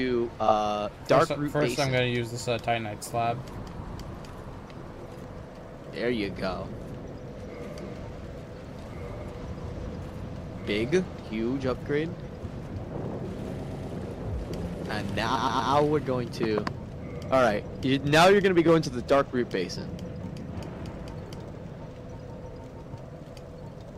to uh, Dark first, Root. First, Basin. I'm going to use this uh, Titanite slab. There you go. Big, huge upgrade. And now we're going to... Alright, you, now you're going to be going to the Darkroot Basin.